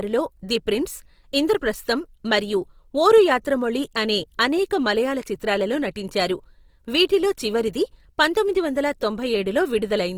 ఆరులో The Prince, Indraprastham మరియు ఓరు యాత్రమొళి అనే అనేక మలయాళ చిత్రాలలో నటించారు, వీటిలో చివరిది పంతొమ్మిది వందల తొంభై ఏడులో విడుదలైంది.